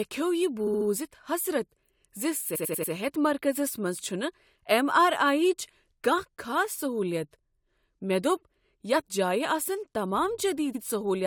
کھیوٚو یہ بوٗزتھ حسرت ز صحت مرکزس منز چھنہٕ ایم آر آیی ہٕچ کانٛہہ خاص سہولت مےٚ دوٚپ یتھ جایہ آسن تمام جدید سہولیات